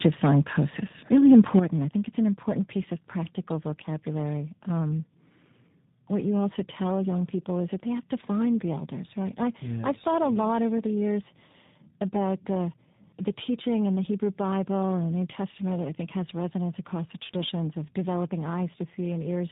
of signpost is really important. I think it's an important piece of practical vocabulary. Um, what you also tell young people is that they have to find the elders, right? I, yes, I've thought a yes. lot over the years about the the teaching in the Hebrew Bible and the New Testament that I think has resonance across the traditions of developing eyes to see and ears